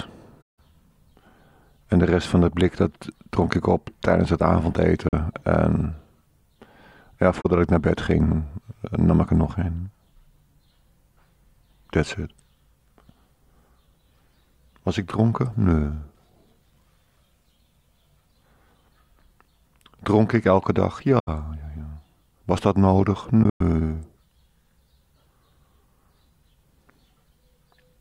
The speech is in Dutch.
En de rest van het blik dat dronk ik op tijdens het avondeten. En ja, voordat ik naar bed ging, nam ik er nog een. That's it. Was ik dronken? Nee. Dronk ik elke dag? Ja, ja, ja. Was dat nodig? Nee.